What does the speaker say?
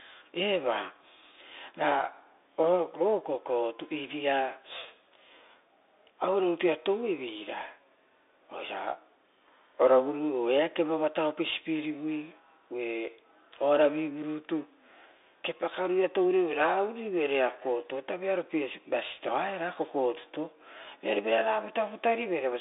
eva ra o kokotu ira auero rutu ia toueveira oira oo eake vavata opesipierivoi ue oraravia rutu kepa karu roia toureveira raourivere ra kokoto ata vearo pietoa era kokotuto vearo vira ra vutavutarivere vosa